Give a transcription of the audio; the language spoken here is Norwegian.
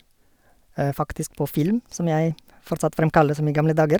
Faktisk på film, som jeg fortsatt fremkaller som i gamle dager.